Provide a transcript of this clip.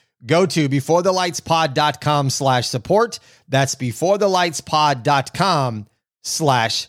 go to beforethelightspod.com slash support. That's beforethelightspod.com slash